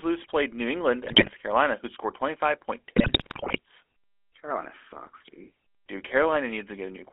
Loose played New England against Carolina, who scored twenty five point ten points. Carolina sucks, dude. Dude, Carolina needs to get a new